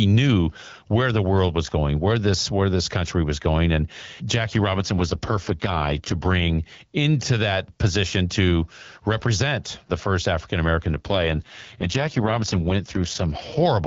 knew where the world was going, where this where this country was going and Jackie Jackie Robinson was the perfect guy to bring into that position to represent the first African American to play. And, and Jackie Robinson went through some horrible